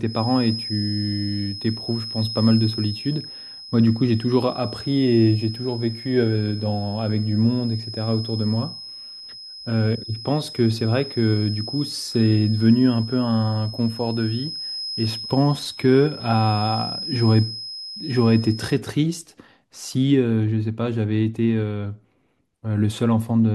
tes parents et tu t'éprouves, je pense, pas mal de solitude. Moi, du coup, j'ai toujours appris et j'ai toujours vécu euh, dans, avec du monde, etc., autour de moi. Euh, et je pense que c'est vrai que du coup, c'est devenu un peu un confort de vie. Et je pense que à- j'aurais, j'aurais été très triste si, euh, je sais pas, j'avais été euh, euh, le seul enfant de